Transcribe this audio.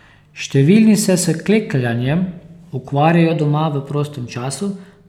Številni se s klekljanjem ukvarjajo doma v prostem času,